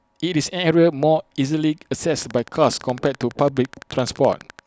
IT is an area more easily accessed by cars compared to public transport